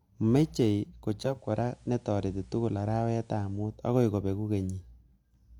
Mechei kochop kora netoreti tugul arawetab mut akoy kopeku kenyit